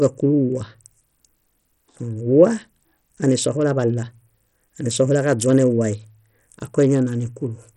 ġákulu wwa. Wwa anisohula balla, anisohulaġaźone wwai, aa koniñana níkulu.